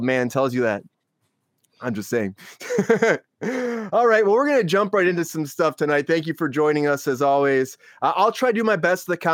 man tells you that. I'm just saying. All right. Well, we're going to jump right into some stuff tonight. Thank you for joining us as always. Uh, I'll try to do my best the